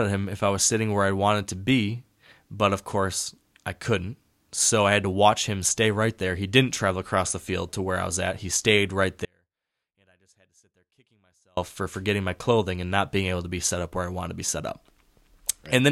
at him if I was sitting where I wanted to be, but of course I couldn't so I had to watch him stay right there. He didn't travel across the field to where I was at. He stayed right for forgetting my clothing and not being able to be set up where I wanted to be set up. And then,